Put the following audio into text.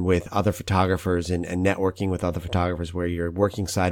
with other photographers and, and networking with other photographers where you're working side by